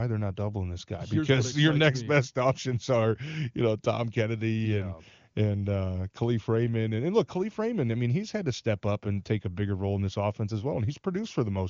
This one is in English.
they're not doubling this guy Here's because your next me. best options are, you know, Tom Kennedy yeah. and and uh, Kalif Raymond. And, and, look, Kalif Raymond, I mean, he's had to step up and take a bigger role in this offense as well. And he's produced for the most